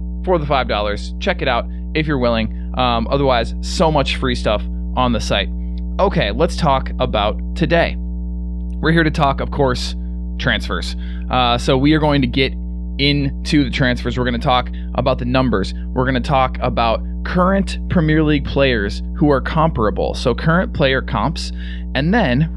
for the five dollars check it out if you're willing um, otherwise so much free stuff on the site okay, let's talk about today. We're here to talk, of course, transfers. Uh, so we are going to get into the transfers. We're going to talk about the numbers. We're going to talk about current Premier League players who are comparable. So current player comps. And then